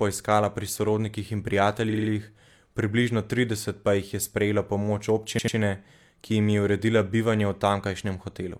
poiskala pri sorodnikih in prijateljih, približno trideset pa jih je sprejelo pomoč občine, ki jim je uredila bivanje v tamkajšnjem hotelu.